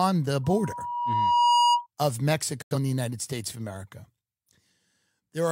on the border mm-hmm. of Mexico and the United States of America there